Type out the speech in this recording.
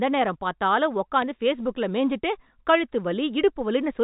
நேரம் பாத்தாலும், உக்காந்து ஃபேஸ்புக்ல மேய்ஞ்சுட்டு, கழுத்து வலி, இடுப்பு வலின்னு